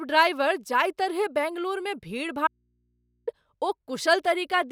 driver जाहि तरहेँ बेंगलुरुमे भीड़ ओ कुशल तरीका